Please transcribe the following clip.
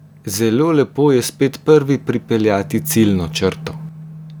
Zelo lepo je spet prvi pripeljati ciljno črto!